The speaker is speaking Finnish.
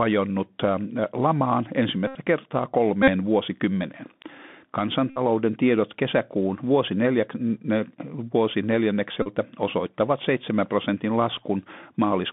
vajonnut äh, lamaan ensimmäistä kertaa kolmeen vuosikymmeneen. Kansantalouden tiedot kesäkuun vuosineljännekseltä osoittavat 7 prosentin laskun maaliskuun